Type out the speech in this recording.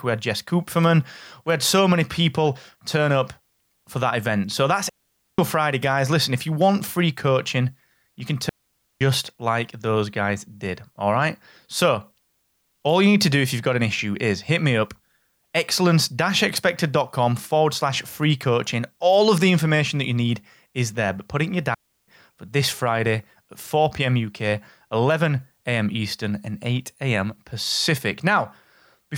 We had Jess Kupferman. We had so many people turn up for that event. So that's Friday, guys. Listen, if you want free coaching, you can turn just like those guys did. All right. So, all you need to do if you've got an issue is hit me up, excellence expected.com forward slash free coaching. All of the information that you need is there, but put it in your diary for this Friday at 4 p.m. UK, 11 a.m. Eastern, and 8 a.m. Pacific. Now,